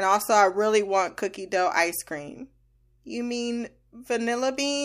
also, I really want cookie dough ice cream. You mean vanilla bean?